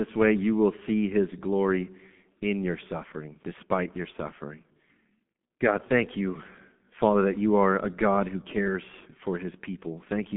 this way, you will see his glory in your suffering, despite your suffering. God, thank you Father, that you are a God who cares for his people. Thank